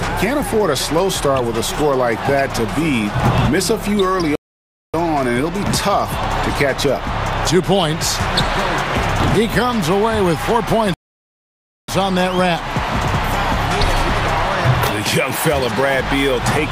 Can't afford a slow start with a score like that to be. Miss a few early on, and it'll be tough to catch up. Two points. He comes away with four points on that wrap. The young fella Brad Beal taking